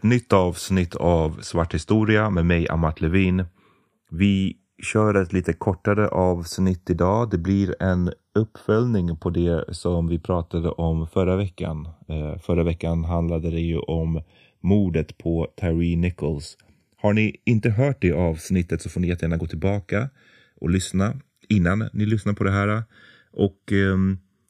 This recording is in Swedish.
nytt avsnitt av Svart historia med mig Amat Levin. Vi kör ett lite kortare avsnitt idag. Det blir en uppföljning på det som vi pratade om förra veckan. Eh, förra veckan handlade det ju om mordet på Tyree Nichols. Har ni inte hört det avsnittet så får ni jättegärna gå tillbaka och lyssna innan ni lyssnar på det här. Och... Um,